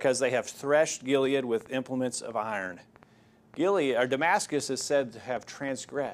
because they have threshed Gilead with implements of iron. Gilead, or Damascus is said to have transgressed.